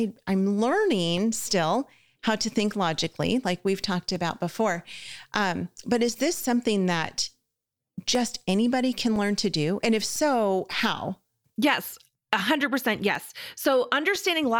I I'm learning still how to think logically, like we've talked about before. Um, but is this something that just anybody can learn to do? And if so, how? Yes, 100% yes. So understanding